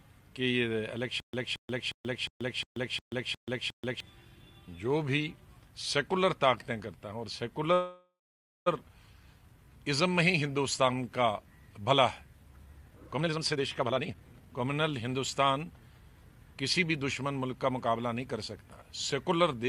कि ये इलेक्शंस जो भी सेकुलर ताकतें करता है और सेकुलर इज़म ही हिंदुस्तान का भला है कम्युनलिज्म से देश का भला नहीं है कम्युनल हिंदुस्तान किसी भी दुश्मन मुल्क का मुकाबला नहीं कर सकता सेकुलर